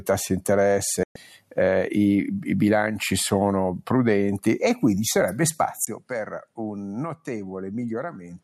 tassi di interesse, eh, i, i, bilanci sono prudenti e quindi ci sarebbe spazio per un notevole miglioramento